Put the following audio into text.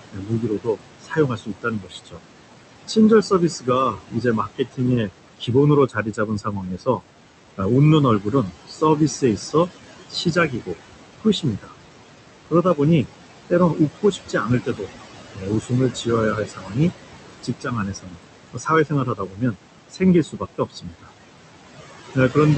무기로도 사용할 수 있다는 것이죠. 친절 서비스가 이제 마케팅의 기본으로 자리 잡은 상황에서 아, 웃는 얼굴은 서비스에 있어 시작이고 끝입니다. 그러다 보니 때론 웃고 싶지 않을 때도 네, 웃음을 지어야 할 상황이 직장 안에서는 뭐 사회생활 하다 보면 생길 수밖에 없습니다. 그런데